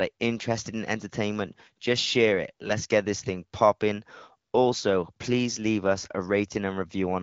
are interested in entertainment. Just share it. Let's get this thing popping. Also, please leave us a rating and review on